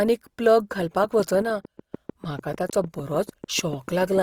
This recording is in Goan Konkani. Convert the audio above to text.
आनीक प्लग घालपाक वचना, म्हाका ताचो बरोच शॉक लागलां.